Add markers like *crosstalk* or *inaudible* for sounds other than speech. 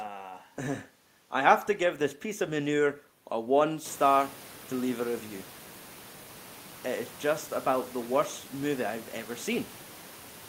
uh. *laughs* I have to give this piece of manure a one star to leave a review. It is just about the worst movie I've ever seen.